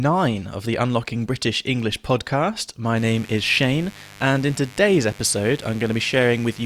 9 of the Unlocking British English podcast. My name is Shane, and in today's episode, I'm going to be sharing with you